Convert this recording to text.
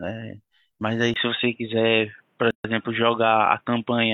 É, mas aí se você quiser, por exemplo, jogar a campanha